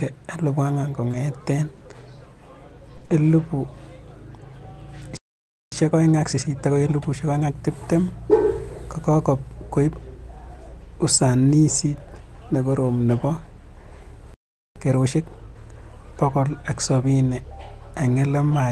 4,000 kongetee 2008-2020,kokokib usanisit nekorom nebo keroshek 170 eng LMIC